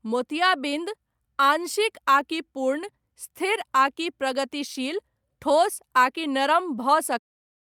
मोतियाबिन्द, आंशिक आकि पूर्ण, स्थिर आकि प्रगतिशील, ठोस आकि नरम भऽ सकैत